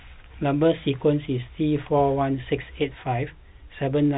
Number Sequence is T four one six eight five seven